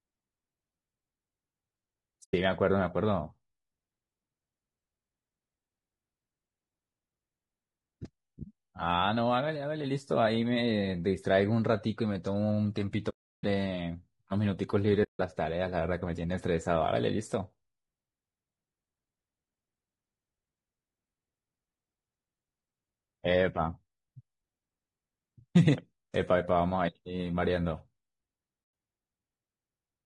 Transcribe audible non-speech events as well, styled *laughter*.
sí, me acuerdo, me acuerdo. Ah, no, hágale, hágale, listo. Ahí me distraigo un ratico y me tomo un tiempito libre, unos minuticos libres las tareas, la verdad que me tiene estresado. Hágale, listo. Epa. *laughs* Epa, epa, vamos ahí variando.